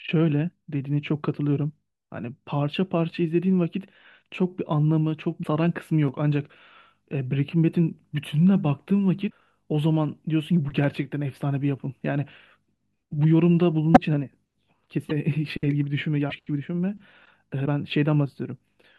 Şöyle dediğine çok katılıyorum. Hani parça parça izlediğin vakit çok bir anlamı, çok bir saran kısmı yok. Ancak e, Breaking Bad'in bütününe baktığın vakit o zaman diyorsun ki bu gerçekten efsane bir yapım. Yani bu yorumda bulunan için hani kesinlikle şey gibi düşünme, yargılıyormuş gibi düşünme. E, ben şeyden bahsediyorum.